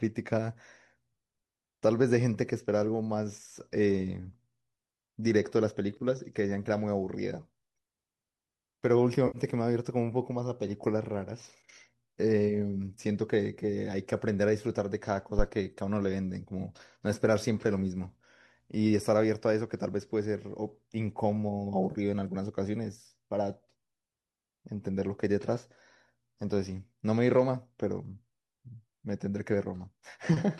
crítica, tal vez de gente que espera algo más eh, directo de las películas y que decían que era muy aburrida. Pero últimamente que me he abierto como un poco más a películas raras, eh, siento que, que hay que aprender a disfrutar de cada cosa que, que a uno le venden, como no esperar siempre lo mismo. Y estar abierto a eso que tal vez puede ser o- incómodo, aburrido en algunas ocasiones para entender lo que hay detrás. Entonces sí, no me vi Roma, pero me tendré que ver Roma.